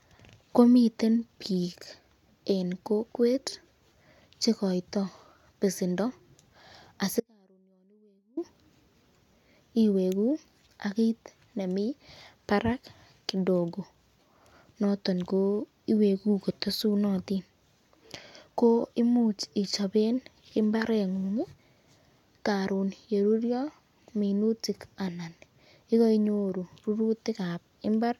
komiten bik eng kokwet chekoiyto besendo asikobit iweku ak kit nemi barak kidogo, noton ko iweku kotesutotin, ko imuch ichoben imbarengung karon yeruryo minutik anan kainyoru rurutikab imbar